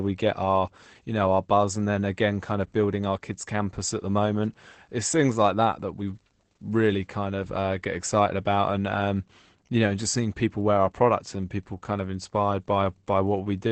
we get our you know our buzz and then again kind of building our kids campus at the moment it's things like that that we really kind of uh, get excited about and um, you know just seeing people wear our products and people kind of inspired by by what we do